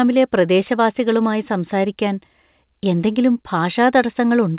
പ്രദേശവാസികളുമായി സംസാരിക്കാൻ എന്തെങ്കിലും ഭാഷാ തടസ്സങ്ങൾ